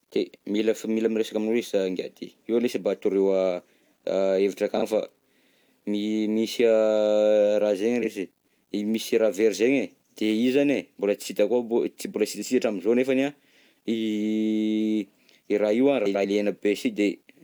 E mila f- miresaka aminao mi za ngahy ty, eo lesy mba toroy hevitra akagny fa mi- misy raha zegny lesy e, i misy raha very zegny e, ke i zegny e mbola tsy hitako ao, mbola tsy hita hatram'izao nefany an i i raha io an, raha ilegna be si de,